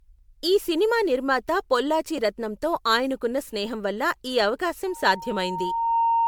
ఈ సినిమా నిర్మాత పొల్లాచి రత్నంతో ఆయనకున్న స్నేహం వల్ల ఈ అవకాశం సాధ్యమైంది.